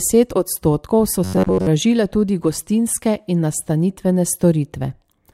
deset odstotkov so se podražile tudi gostinske in nastanitvene storitve.